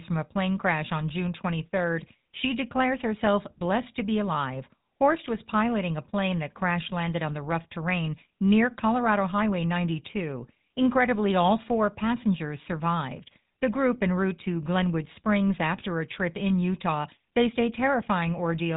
from a plane crash on June 23rd, she declares herself blessed to be alive. Horst was piloting a plane that crash landed on the rough terrain near Colorado Highway 92. Incredibly, all four passengers survived. The group, en route to Glenwood Springs after a trip in Utah, faced a terrifying ordeal